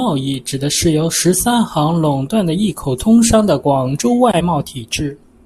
贸易指的是由十三行垄断的一口通商的广州外贸体制。